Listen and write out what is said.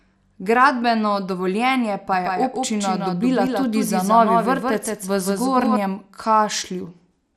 Gradbeno dovoljenje pa je občina dobila tudi za novi vrtec v Zgornjem Kašlju.